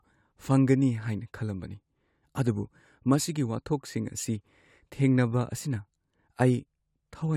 ꯐꯪꯒꯅꯤ ꯍꯥꯏꯅ ꯈꯜꯂꯝꯕꯅꯤ, ꯑꯗꯨꯕꯨ ꯃꯁꯤꯒꯤ ꯋꯥꯊꯣꯛꯁꯤꯡ ꯑꯁꯤ ꯊꯦꯡꯅꯕ ꯑꯁꯤꯅ ꯑꯩ ꯊꯋꯥꯏ